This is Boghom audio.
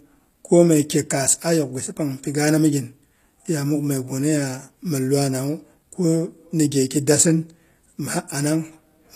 ko mye ke kassa a yok gwisi pang mipi gaana migin ya muk myegunarya min lwananu ko ni gheki dassin maa anang